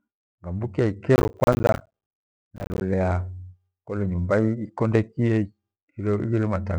ngambhukia ikero kwantha, nalolea konde nyumba ikonde kie mbhule